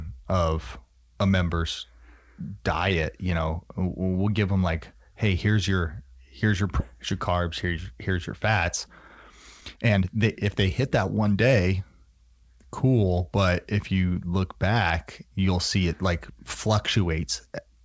of a member's diet, you know, we'll give them like, "Hey, here's your here's your here's your carbs, here's here's your fats." And they, if they hit that one day, cool. But if you look back, you'll see it like fluctuates